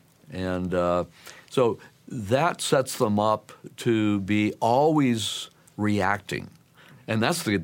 And uh, so that sets them up to be always reacting and that's the